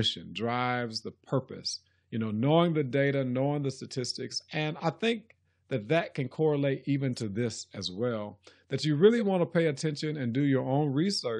mission, drives the purpose. You know, knowing the data, knowing the statistics. And I think that that can correlate even to this as well, that you really want to pay attention and do your own research